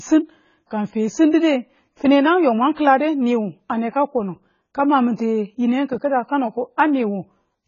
siin ka ng fe siin dinu ye finenang yo mwang kilade, nii wu ane ka konu ka mamin ti yening kikida kano ko a nii wu